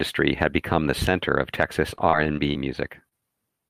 industry had become the center of Texas R and B music.